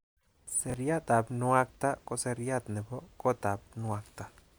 Seriatab nuakta ko seriat nebo kotab nuakta.